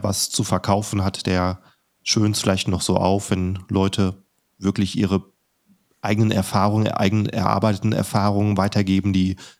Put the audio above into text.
was zu verkaufen hat, der schöns vielleicht noch so auf, wenn Leute wirklich ihre eigenen Erfahrungen, eigenen erarbeiteten Erfahrungen weitergeben, die